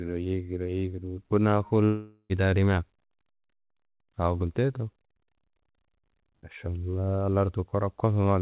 Grayei grayei grayei kuna fudu lartungedea rimia awo gultiye tenu, Mašallah lartu kura kosu marrawayit.